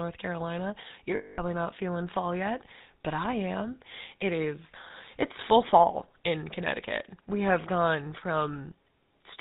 North Carolina. You're probably not feeling fall yet, but I am. It is, it's full fall in Connecticut. We have gone from